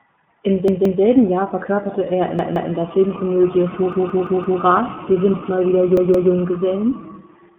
Im selben Jahr verkörperte er in der Filmkomödie "Hurra, wir sind mal wieder Junggesellen!